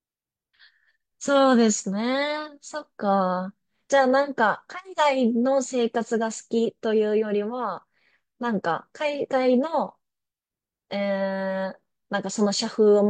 そうですね。そっか。じゃあ、なんか、海外の生活が好きというよりは、なんか、海外の、えー、なんかその社風を持